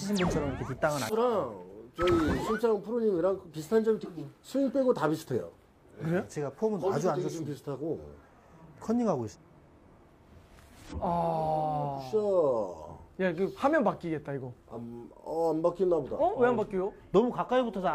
치신 분처럼 이렇게 뒷땅은 안 선수랑 저희 심창 프로님이랑 비슷한 점이 스윙 빼고 다 비슷해요. 그래요? 제가 폼은 아주 안 좋습니다. 비슷하고 컨닝하고 아. 샤. 야, 그 화면 바뀌겠다 이거. 안, 어, 안 바뀌나 보다. 어? 왜 안 바뀌어? 너무 가까이 붙어서